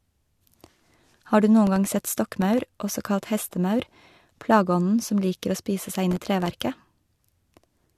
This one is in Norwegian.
Har du noen gang sett stokkmaur, også kalt hestemaur, plageånden som liker å spise seg inn i treverket?